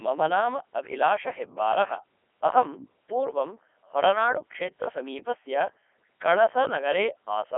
मम नाम अभिलाषहेब्बारः अहं पूर्वं होरनाडुक्षेत्रसमीपस्य कळसनगरे आसम्